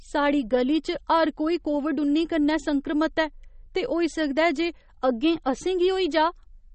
साढ़ी ग'ली च हर कोई कोविड उन्नी कन्नै संक्रमत ऐ ते होई सकदा ऐ जे अग्गें असें गी होई जाऽ।